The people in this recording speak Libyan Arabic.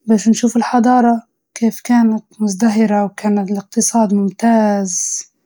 نشوف الحضارات، وكيف كانت هديك الفترة مزدهرة، و إيش كان